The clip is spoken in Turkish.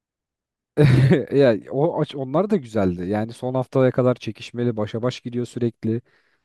Yani o aç- onlar da güzeldi. Yani son haftaya kadar çekişmeli, başa baş gidiyor sürekli.